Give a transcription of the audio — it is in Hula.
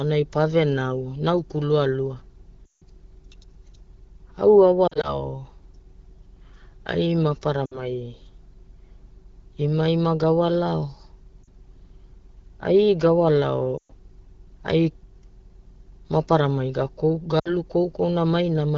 aonai pa ve nau, nauku lualua. Au a walao, ai maparamai imaima ga walao. Ai ga walao ai maparamai ga alu koukouna ma inamai